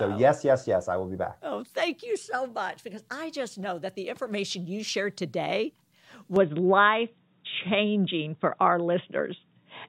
So, oh. yes, yes, yes, I will be back. Oh, thank you so much because I just know that the information you shared today was life changing for our listeners.